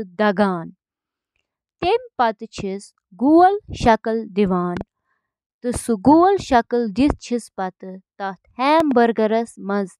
منٛز چھِ drive train, crank set, bottom bracket, brakes, wheel